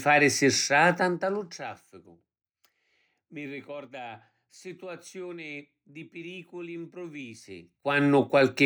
farisi strata nta lu trafficu. Mi ricorda situazioni di piriculi mpruvisi quannu qualchi